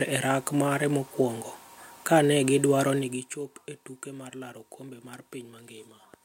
e orak mare mokwongo, kane gidwaro ni gichop e tuke mar laro okombe mar piny mangima.